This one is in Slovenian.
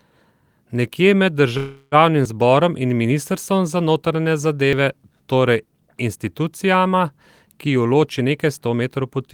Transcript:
Nekje med državnim zborom in ministrstvom za notranje zadeve, torej institucijama, ki ju loči nekaj sto metrov poti.